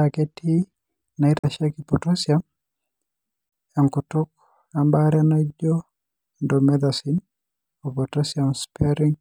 ketii inaitasheiki potassium (K) enkutuk, embaare naijio indomethacin, opotassium sparing